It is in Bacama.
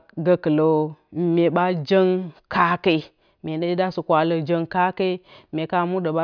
gǝkɨlǝ myeɓa jǝng kake ne ɗa sɨkwale jǝng kake myeka muɗǝ ɓa